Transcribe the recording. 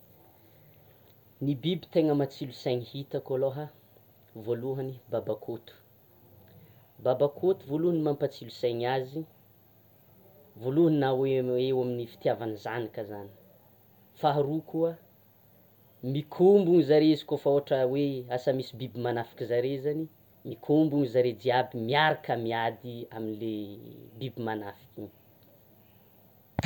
Ny biby tegna matsilo aloha, voalohany, babakoto, babakoto voalohany mampatsilo sainy azy vaolohany na hoe eo amin'ny fitiavany zanaka zany, faharoa koa mikombono zare izy koa fa ohatra hoe asa misy biby manafika zare zany mikombono zare jiaby miaraka miady amin'le biby manafika iny.